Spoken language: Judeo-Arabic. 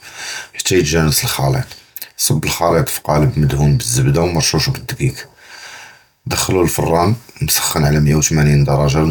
חַתָּי יִתְגַּ'נֵּס לַחְלִיִּט, צַב לַחְלִיִּט פְּקַאלַב מְדְהוּן בְּזֶ'בְּדָה וּמַרְשּׁוּש בְּדֻקִּיק, דַּכְלוּ לְפְרַאן מְסַחֵּן עַל מִיָּה וְתְמַנֵּין דַּרַגָּה